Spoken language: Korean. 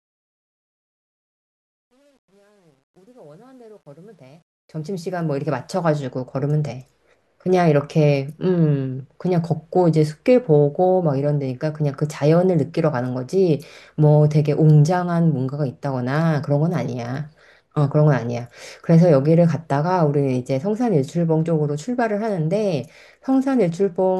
그래서 뭐 한, 그냥, 그냥 우리가 원하는 대로 걸으면 돼. 점심시간 뭐 이렇게 맞춰가지고 걸으면 돼. 그냥 이렇게, 음, 그냥 걷고 이제 숲길 보고 막 이런 데니까 그냥 그 자연을 느끼러 가는 거지, 뭐 되게 웅장한 뭔가가 있다거나 그런 건 아니야. 어, 그런 건 아니야. 그래서 여기를 갔다가 우리는 이제 성산 일출봉 쪽으로 출발을 하는데, 성산 일출봉